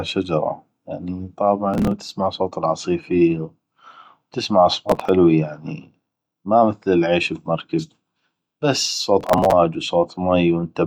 شجره يعني طابع انو تسمع صوت العصيفيغ و تسمع اصوات حلوي يعني ما مثل العيش بمركب بس صوت امواج وصوت مي وانته